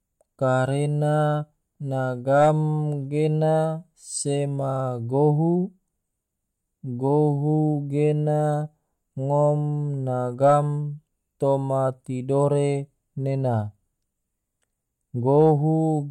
karena na ngam gena sema gohu, gohu gena ngom na ngam toma tidore nena, gohu